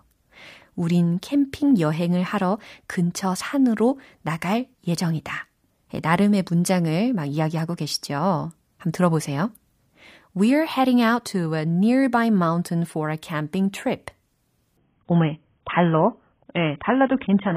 우린 캠핑 여행을 하러 근처 산으로 나갈 예정이다. 예, 나름의 문장을 막 이야기하고 계시죠? 한번 들어보세요. We're heading out to a nearby mountain for a camping trip. 오메, 달러 예, 달라도 괜찮아요.